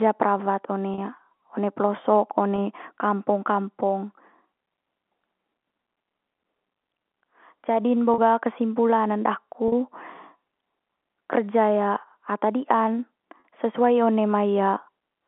perawat one one pelosok, one kampong kampong. Jadi'n bo ga kesimpulan ne daku kerja di'an sesuai one mai